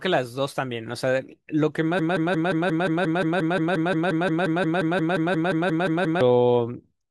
que las dos también. O sea, lo que más ejemplo,